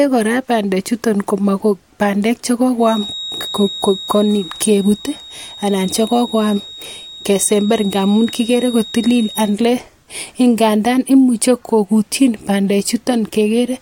kora bandechuton ko makobandek chekokoam kebut anan chekokoam kesenber ngaamun kikere kotilil ingandan imuchen koputyon bandechuton kekere